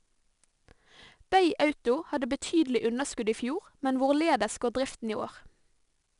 - Bay Auto hadde betydelig underskudd i fjor , men hvorledes går driften i år?